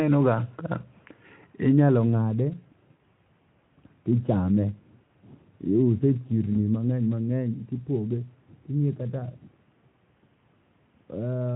aneno ga inyalo ng'ade tichame. Iuse e chirni mang'eny mang'eny tipoge. King'iyo kata